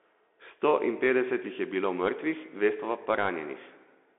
Sto in petdeset jih je bilo mrtvih, dvesto pa ranjenih.